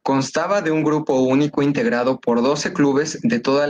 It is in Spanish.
Constaba de un grupo único integrado por doce clubes de toda